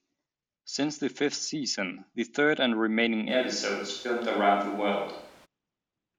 Since the fifth season, the third and remaining episodes filmed around the world.